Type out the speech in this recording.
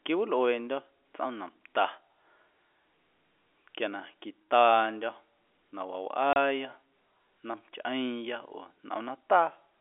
quiwilꞌueeꞌndyo̱ tsꞌoom nomta quia na quitaandyo̱ na wawꞌaaya, nnomchꞌeeⁿya oo tsꞌom nataa